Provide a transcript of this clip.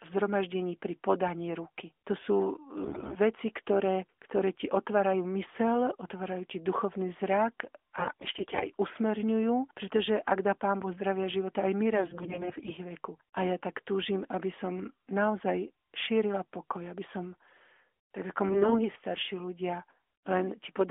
v zhromaždení pri podaní ruky. To sú e, veci, ktoré, ktoré ti otvárajú mysel, otvárajú ti duchovný zrak a ešte ťa aj usmerňujú, pretože ak dá Pán Boh zdravia života, aj my raz budeme v ich veku. A ja tak túžim, aby som naozaj šírila pokoj, aby som, tak ako mnohí starší ľudia, len ti